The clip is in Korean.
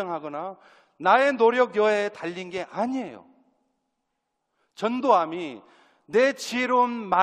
결정하거나 나의 노력 여에 달린 게 아니에요. 전도함이 내 지혜로운 말이